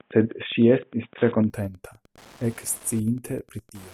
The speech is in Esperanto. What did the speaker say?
sed ŝi estis tre kontenta, eksciinte pri tio.